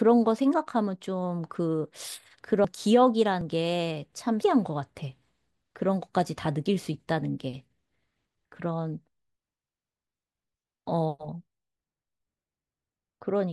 그런 거 생각하면 좀 그, 그런 기억이라는 게 참 신기한 것 같아. 그런 것까지 다 느낄 수 있다는 게 그런 어